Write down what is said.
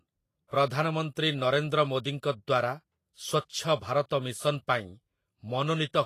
ପ୍ରଧାନମନ୍ତ୍ରୀ ନରେନ୍ଦ୍ର ମୋଦୀଙ୍କ ଦ୍ୱାରା ସ୍ୱଚ୍ଛ ଭାରତ ମିଶନ ପାଇଁ ମନୋନୀତ